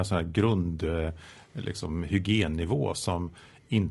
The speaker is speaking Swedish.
sån här grund eh, liksom, hygiennivå som inte